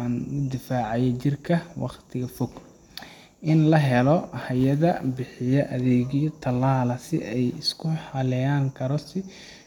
ah kuwo difaacaya jirka wakhti fog. In la helo hay’ado bixiya adeegyo tallaal oo la isku halleyn karo